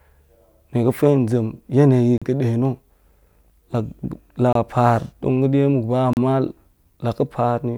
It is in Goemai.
nie ga̱fe hen zem yane yi ga̱ɗe na la par tong ga̱ dya muk ba ama la ga̱ par ni